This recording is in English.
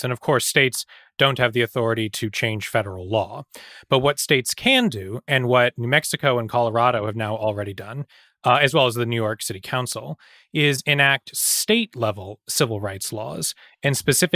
And of course, states don't have the authority to change federal law. But what states can do, and what New Mexico and Colorado have now already done, uh, as well as the New York City Council, is enact state level civil rights laws and specifically